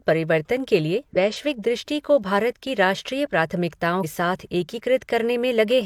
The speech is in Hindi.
परिवर्तन के लिए वैश्विक दृष्टि को भारत की राष्ट्रीय प्राथमिकताओं साथ एकीकृत करने में लगे